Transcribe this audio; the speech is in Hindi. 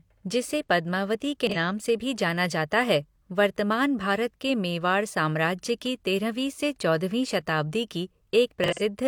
जिसे पद्मावती के नाम से भी जाना जाता है, वर्तमान भारत के मेवाड़ साम्राज्य की तेरहवीं से चौदहवीं शताब्दी की एक प्रसिद्ध